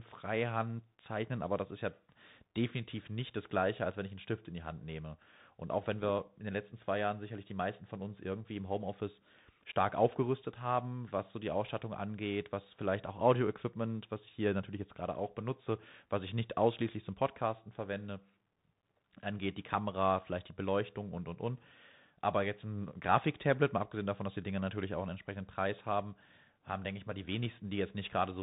Freihand zeichnen, aber das ist ja definitiv nicht das gleiche, als wenn ich einen Stift in die Hand nehme. Und auch wenn wir in den letzten zwei Jahren sicherlich die meisten von uns irgendwie im Homeoffice stark aufgerüstet haben, was so die Ausstattung angeht, was vielleicht auch Audio-Equipment, was ich hier natürlich jetzt gerade auch benutze, was ich nicht ausschließlich zum Podcasten verwende, angeht, die Kamera, vielleicht die Beleuchtung und und und. Aber jetzt ein Grafiktablet, mal abgesehen davon, dass die Dinge natürlich auch einen entsprechenden Preis haben, haben, denke ich mal, die wenigsten, die jetzt nicht gerade